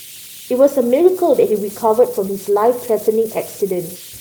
it was a miracle that he recovered from his life threatening accident